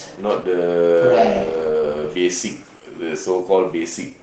not the~ basic the so called basic